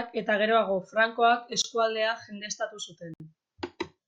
eta geroago frankoak eskualdea jendeztatu zuten.